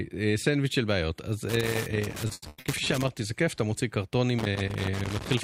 okay, אה, סנדוויץ' של בעיות. אז, אז כפי שאמרתי, זה כיף, אתה מוציא קרטונים, מתחיל לפזר בבית,